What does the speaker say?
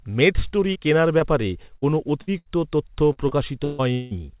Medstory কেনার ব্যাপারে কোনও অতিরিক্ত তথ্য প্রকাশিত হয়নি।